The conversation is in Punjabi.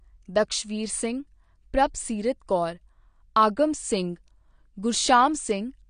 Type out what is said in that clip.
ਦਕਸ਼ਵੀਰ ਸਿੰਘ ਪ੍ਰਭਸੀਰਤ ਕੌਰ ਆਗਮਨ ਸਿੰਘ ਗੁਰਸ਼ਾਮ ਸਿੰਘ